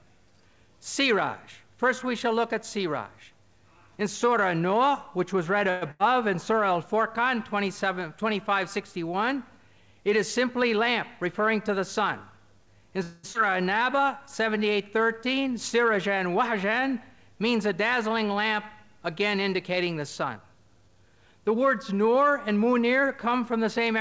Siraj. First, we shall look at Siraj in Surah Noah, which was read above, in Surah Al Furqan 2561, it is simply lamp, referring to the sun. In Surah An-Naba 7813, Sirajan Wahjan means a dazzling lamp, again indicating the sun. The words nur and munir come from the same